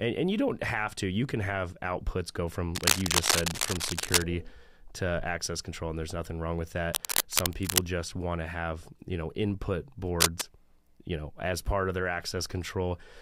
And, and you don't have to. You can have outputs go from, like you just said, from security to access control and there's nothing wrong with that some people just want to have you know input boards you know, as part of their access control.